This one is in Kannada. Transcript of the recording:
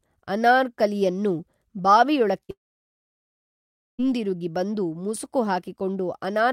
ಅನಾರ್ಕಲಿಯನ್ನು ಬಾವಿಯೊಳಕ್ಕೆ ಹಿಂದಿರುಗಿ ಬಂದು ಮುಸುಕು ಹಾಕಿಕೊಂಡು